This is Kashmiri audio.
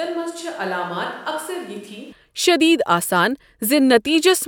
منٛز چھِ علامات اکثر یِتھۍ شٔدیٖد آسان زِ نٔتیٖجس